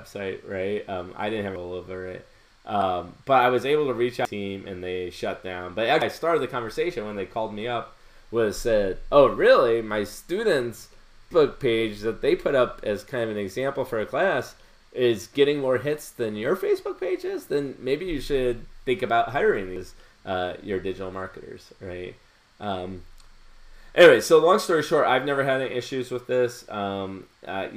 website, right? Um, I didn't have any control over it. Um, but I was able to reach out team and they shut down. But actually, I started the conversation when they called me up was said, Oh, really? My students' Facebook page that they put up as kind of an example for a class is getting more hits than your Facebook pages. Then maybe you should think about hiring these as uh, your digital marketers, right? Um, Anyway, so long story short, I've never had any issues with this. Um, uh, you,